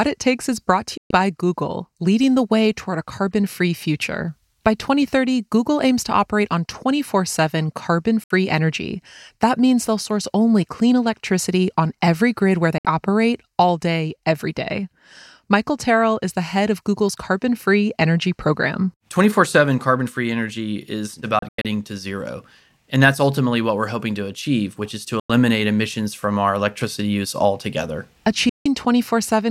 It Takes is brought to by Google, leading the way toward a carbon free future. By 2030, Google aims to operate on 24 7 carbon free energy. That means they'll source only clean electricity on every grid where they operate, all day, every day. Michael Terrell is the head of Google's carbon free energy program. 24 7 carbon free energy is about getting to zero. And that's ultimately what we're hoping to achieve, which is to eliminate emissions from our electricity use altogether. Achieving 24 7